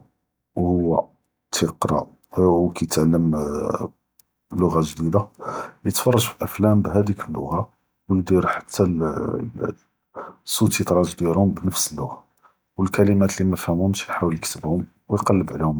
והוא טאיע’רא או כיתעלם לוע’ה ג’דידה ויתפרג’ פי אפלאם בהאדיק לוע’ה ו יידיר ח’תאל סוט טיטראג דיאלוהם ב נאפס לוע’ה ו אלכלאמאט לי מיפהמהווש יח’תאלב יכתבום ו יקלב עליהם